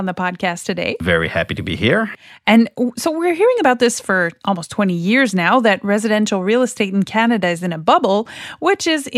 on the podcast today. Very happy to be here. And so, we're hearing about this for almost 20 years now that residential real estate in Canada is in a bubble, which is